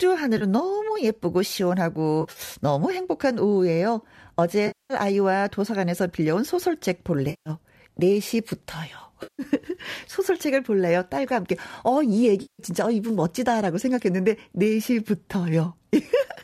하늘은 너무 예쁘고 시원하고 너무 행복한 오후예요. 어제 아이와 도서관에서 빌려온 소설책 볼래요. 4시부터요. 소설책을 볼래요? 딸과 함께. 어, 이 얘기도 진짜, 어, 이분 멋지다라고 생각했는데, 4시부터요.